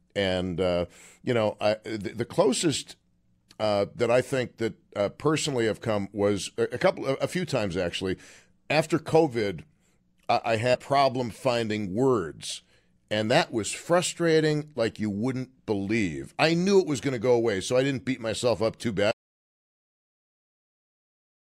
And you know, I, the, the closest uh, that I think that uh, personally have come was a couple, a few times actually. After COVID, I, I had problem finding words. And that was frustrating, like you wouldn't believe. I knew it was going to go away, so I didn't beat myself up too bad